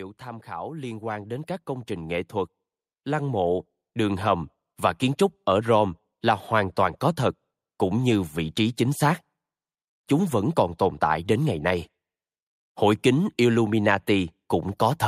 liệu tham khảo liên quan đến các công trình nghệ thuật, lăng mộ, đường hầm và kiến trúc ở Rome là hoàn toàn có thật, cũng như vị trí chính xác. Chúng vẫn còn tồn tại đến ngày nay. Hội kính Illuminati cũng có thật.